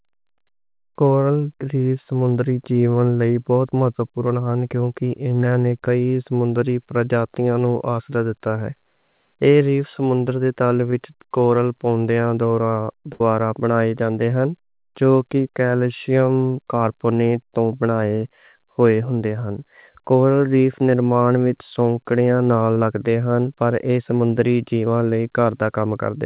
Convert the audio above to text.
کوئی سمندری جیون لئی کورل ریف بہت مہتوپورن ہن۔ کیونکہ ایہ ریف سمندر دے تَل وچ کورل پولیپاں دوآرا بنائے جاندے ہن۔ پولیپ کیلشیم کاربونیٹ دے بلوک بنا کے ڈھانچے تیار کر دے ہن۔ ایہ ڈھانچے چھوٹی پرجاتیاں نوں آسرا